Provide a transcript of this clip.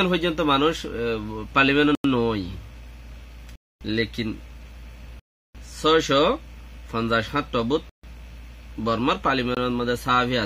জন পর্যন্ত মানুষ পার্লিমেন্ট নয় ছয়শ পঞ্চাশ ta but বর্মার পার্লিমেন্টের মধ্যে সাহাবি